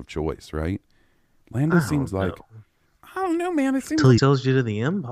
of choice, right? Lando seems know. like I don't know, man. It seems he sells you to the